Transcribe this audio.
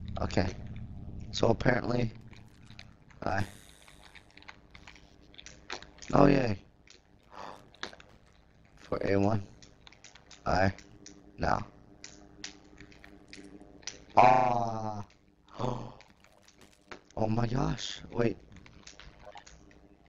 Okay. So apparently, I. Oh yay. For A1. I now. Ah. Oh. oh my gosh. Wait.